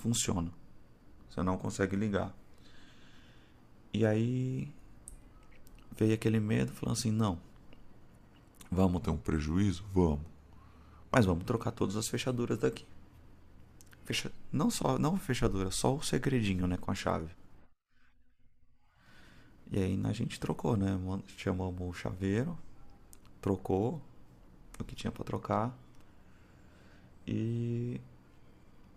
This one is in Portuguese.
funciona. Você não consegue ligar. E aí veio aquele medo, falando assim: não, vamos ter um prejuízo? Vamos. Mas vamos trocar todas as fechaduras daqui. Fecha... Não só não a fechadura, só o segredinho né, com a chave. E aí a gente trocou, né? Chamamos o chaveiro, trocou o que tinha para trocar e